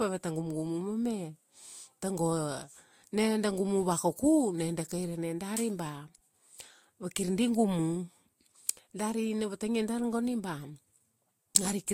aveta gumgumu mame. Tago, na da gumu vakuku, na da kairene dari ba, vakir di gumu. Dari ina vatangia dar goni ba, ari kir